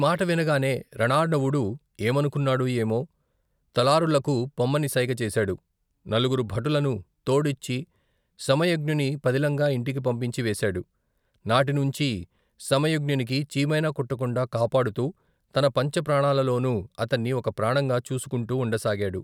ఈమాట వినగానే రణార్ణవుడు ఏమనుకున్నాడో ఏమో తలారులకు పొమ్మని సైగ చేశాడు నలుగురు భటులను, తోడిచ్చి సమయజ్ఞుణి పదిలంగా ఇంటికి పంపించి వేశాడు నాటి నుంచీ సమయజ్ఞునికి చీమైనా కుట్టకుండా కాపాడుతూ తన పంచప్రాణాలలోనూ అతన్ని ఒక ప్రాణంగా చూచుకుంటూ ఉండ సాగాడు.